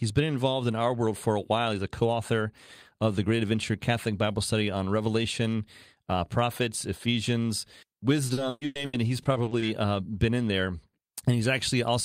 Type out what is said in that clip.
He's been involved in our world for a while. He's a co-author of the Great Adventure Catholic Bible Study on Revelation, uh, Prophets, Ephesians, Wisdom, you name it. He's probably uh, been in there and he's actually also